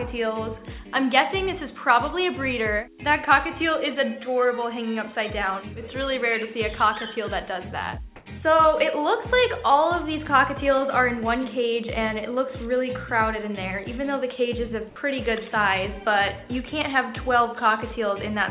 cockatiels. I'm guessing this is probably a breeder. That cockatiel is adorable hanging upside down. It's really rare to see a cockatiel that does that. So it looks like all of these cockatiels are in one cage and it looks really crowded in there, even though the cage is a pretty good size, but you can't have 12 cockatiels in that